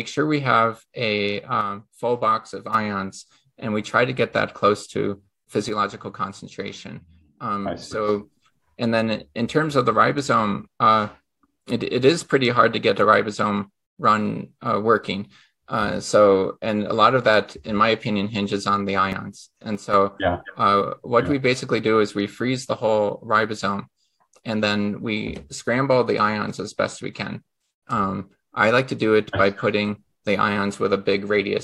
sure we have a um, full box of ions and we try to get that close to physiological concentration um, so and then in terms of the ribosome uh, it, it is pretty hard to get the ribosome run uh, working uh, so, and a lot of that, in my opinion, hinges on the ions. And so, yeah. uh, what yeah. we basically do is we freeze the whole ribosome and then we scramble the ions as best we can. Um, I like to do it by putting the ions with a big radius